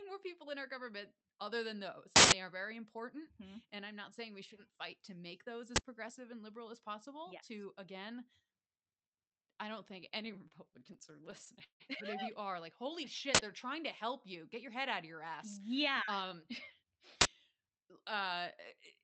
more people in our government other than those and they are very important mm-hmm. and i'm not saying we shouldn't fight to make those as progressive and liberal as possible yes. to again I don't think any Republicans are listening. But if you are, like, holy shit, they're trying to help you. Get your head out of your ass. Yeah. Um uh